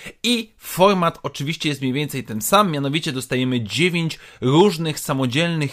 i format oczywiście jest mniej więcej ten sam, mianowicie dostajemy 9 różnych samodzielnych